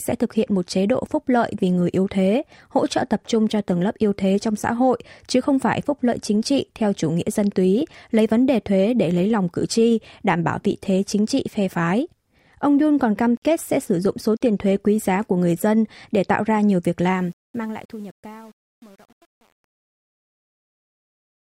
sẽ thực hiện một chế độ phúc lợi vì người yếu thế, hỗ trợ tập trung cho tầng lớp yếu thế trong xã hội, chứ không phải phúc lợi chính trị theo chủ nghĩa dân túy, lấy vấn đề thuế để lấy lòng cử tri, đảm bảo vị thế chính trị phe phái. Ông Yun còn cam kết sẽ sử dụng số tiền thuế quý giá của người dân để tạo ra nhiều việc làm, mang lại thu nhập cao, mở rộng xuất khẩu và bồi dưỡng doanh nghiệp khởi nghiệp. Chính